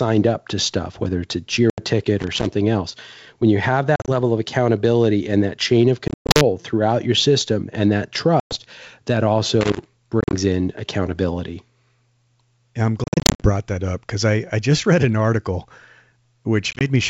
signed up to stuff whether it's a jira ticket or something else when you have that level of accountability and that chain of control throughout your system and that trust that also brings in accountability I'm glad you brought that up because I, I just read an article which made me